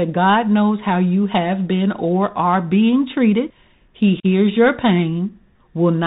that God knows how you have been or are being treated. He hears your pain, will not